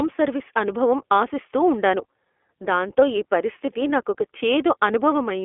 service అనుభవం ఆశిస్తూ ఉండాను, దాంతో ఈ పరిస్థితి నాకోక చేదు అనుభవం